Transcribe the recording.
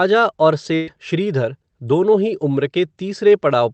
राजा, और सेठ श्रीधर, दोनों ही उम्र के तीसरे पडाव